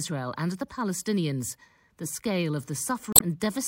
Israel and the Palestinians, the scale of the suffering and